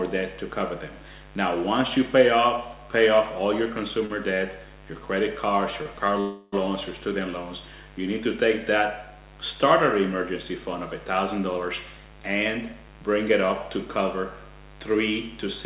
debt to cover them. Now, once you pay off, pay off all your consumer debt, your credit cards, your car loans, your student loans, you need to take that starter emergency fund of $1,000 and bring it up to cover three to